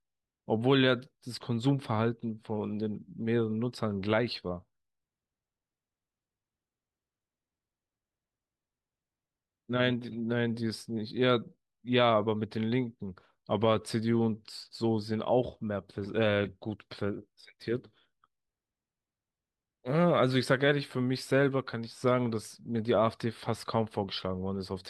Obwohl ja das Konsumverhalten von den mehreren Nutzern gleich war. Nein, die, nein, die ist nicht. Ja, ja, aber mit den Linken. Aber CDU und so sind auch mehr präs äh, gut präsentiert. Ja, also ich sage ehrlich, für mich selber kann ich sagen, dass mir die AfD fast kaum vorgeschlagen worden ist auf